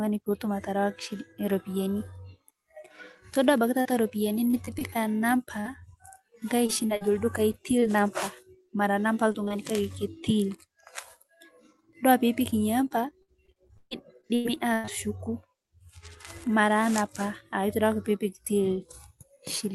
tung'anii pitum atarawakii shi ropiyani itodua abakii taata ropiyani nitipikaa nampaa ng'hai shi najoo ldukai till number mara nampaa eltung'ani kakee ake till dua piipik inia ampaa keidimi atushuku mara anapa aaitodua ake piipik till